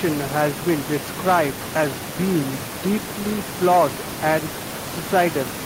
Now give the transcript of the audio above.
has been described as being "deeply flawed" and "suicidal".